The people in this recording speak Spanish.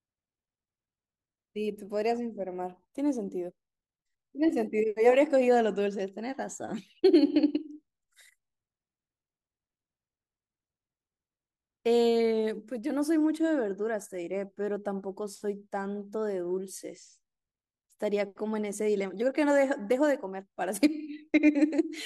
Sí, te podrías enfermar. Tiene sentido. Tiene sentido. Yo habría escogido los dulces, tenés razón. Eh, pues yo no soy mucho de verduras, te diré, pero tampoco soy tanto de dulces. Estaría como en ese dilema. Yo creo que no dejo, dejo de comer para siempre.